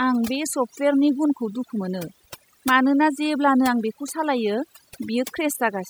आं बे सफ्टवेयारनि गुनखौ दुखु मोनो, मानोना जेब्लानो आं बेखौ सालायो, बेयो क्रेश